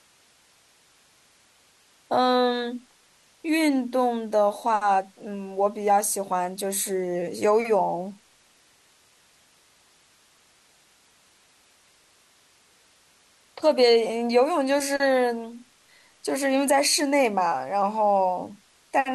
嗯，运动的话，嗯，我比较喜欢就是游泳。特别嗯游泳就是就是因为在室内嘛，然后但